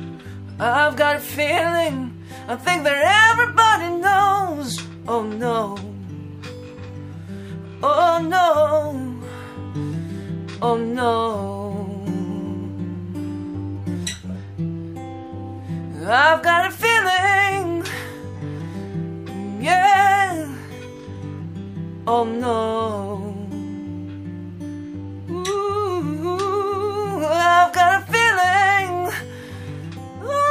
I've got a feeling I think that everybody knows. Oh no. Oh no. Oh no. I've got a Oh no. Ooh, I've got a feeling.